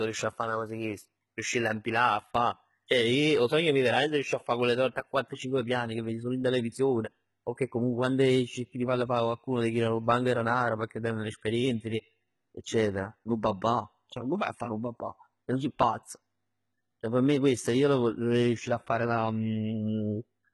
riuscì 'a fa 'na cos 'e chest, riuscirle 'a impilà, 'a fa. Ceh ij, 'o sogn mij è veramente riuscì 'a fa quelle torte a quatt cinque piani che vedi solo in televisione. O che comunque quando cerchi di farla fa da qualcuno ti chiede 'nu banc 'e denare. Pecchè tenen esperienza eccetera. 'Nu babà, ceh comm' faj 'a fa 'nu babà? Ceh tu si pazz. Ceh p' me questo è, ij vorrei riuscire a fare la